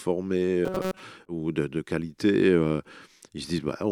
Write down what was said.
formés euh, ou de, qualité, euh, ils se disent bah, oh,